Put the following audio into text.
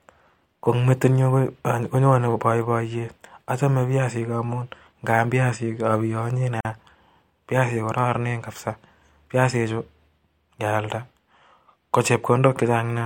ko eng' metit nyu, konyone boiboiyet. Achame piasik amun ng'aam piasik abiyonyi nea. Piasik kokararanen kapsaa. Piasikchu, ng'ealda, ko chepkondok chechang' nea.